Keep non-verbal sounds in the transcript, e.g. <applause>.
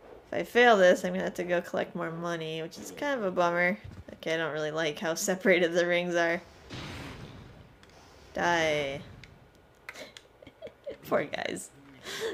if I fail this, I'm gonna have to go collect more money, which is kind of a bummer. Okay, I don't really like how <laughs> separated the rings are. Die. <laughs> Poor guys.